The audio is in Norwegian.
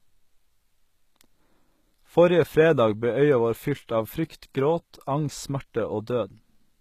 Forrige fredag ble øya vår fylt av frykt, gråt, angst, smerte og død.